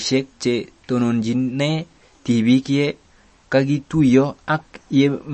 che tononchinee tipiik ye kakituyo ak ye